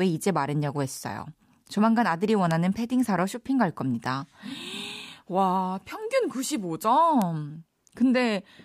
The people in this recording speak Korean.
왜 이제 말했냐고 했어요. 조만간 아들이 원하는 패딩 사러 쇼핑 갈 겁니다. 와, 평균 95점. 근데